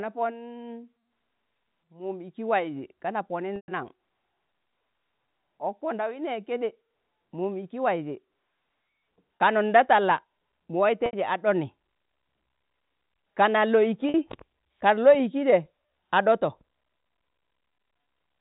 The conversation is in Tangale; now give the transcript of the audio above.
na Pon, mum iki waizi ka na ponin nan? ok Pondawi ne keɗe, mum iki waiji kanun da talla mu wai teije a ɗoni, kana lo'iki kan lo'iki je a ɗoto,